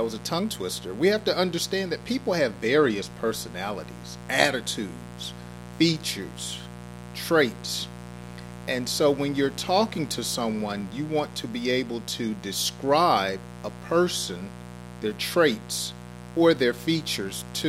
was a tongue twister, we have to understand that people have various personalities, attitudes, features, traits. And so when you're talking to someone, you want to be able to describe a person, their traits, or their features to